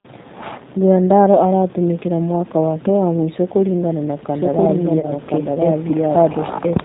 Nguandaro aratũmĩkĩra mwaka wake wa mũico kũringana na kandarathi yake Etihard .